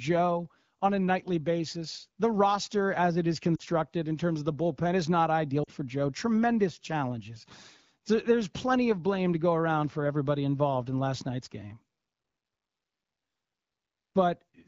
Joe on a nightly basis. The roster, as it is constructed in terms of the bullpen, is not ideal for Joe. Tremendous challenges. So there's plenty of blame to go around for everybody involved in last night's game. But